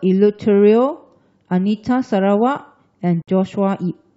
Eleuterio Anita Sarawak and Joshua Ip